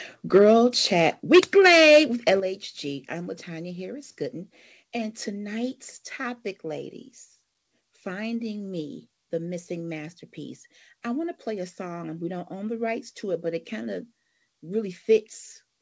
Girl Chat Weekly with LHG. I'm Latanya Harris Gooden, and tonight's topic, ladies, finding me, the missing masterpiece. I want to play a song, and we don't own the rights to it, but it kind of really fits